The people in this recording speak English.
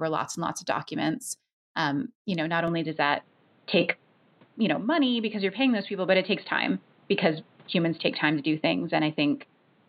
over lots and lots of documents, um, you know, not only does that take, you know, money because you're paying those people, but it takes time because humans take time to do things. And I think